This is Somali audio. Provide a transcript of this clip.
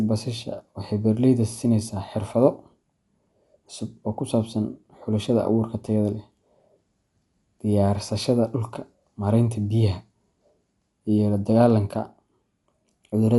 basasha waxay beeraleyda siinaysaa xirfado cusub oo ku saabsan xulashada abuurka tayada leh, diyaarsashada dhulka, maaraynta biyaha, iyo la dagaalanka cudurrada